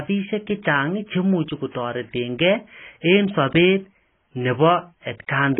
rapisiek chechang chemuchi kotoretenge en sobet nebo atkan